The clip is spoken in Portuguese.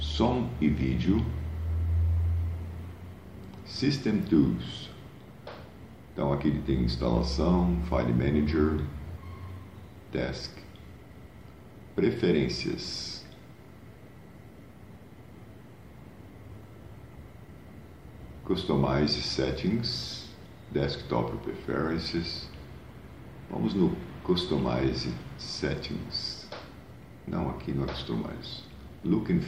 som e vídeo, system tools. Então aqui ele tem instalação, file manager, desk, preferências. Customize Settings, Desktop Preferences. Vamos no Customize Settings. Não, aqui no Customize. Look and